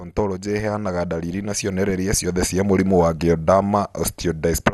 Ontology ĩheanaga ndariri na cionereria ciothe cia mũrimũ wa Geroderma osteodysplastica?